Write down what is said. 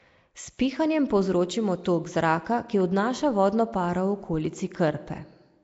S pihanjem povzročimo tok zraka, ki odnaša vodno paro v okolici krpe.